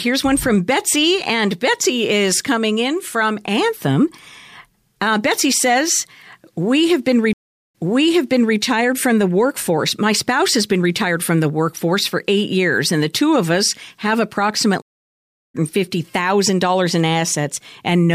Here's one from Betsy, and Betsy is coming in from Anthem. Uh, Betsy says, we have been retired from the workforce. My spouse has been retired from the workforce for eight years, and the two of us have approximately $750,000 in assets and